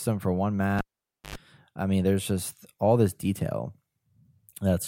for one map i mean there's just all this detail that's